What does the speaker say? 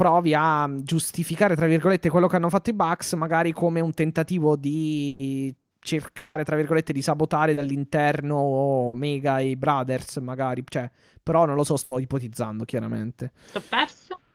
provi a giustificare tra virgolette quello che hanno fatto i Bucks, magari come un tentativo di cercare tra virgolette di sabotare dall'interno Omega e i Brothers, magari, cioè, però non lo so, sto ipotizzando chiaramente. T'ho perso?